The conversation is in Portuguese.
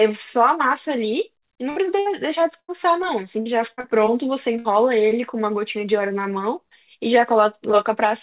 você só amassa ali e não precisa de- deixar descansar, não. Assim que já ficar pronto, você enrola ele com uma gotinha de óleo na mão e já colo- coloca pra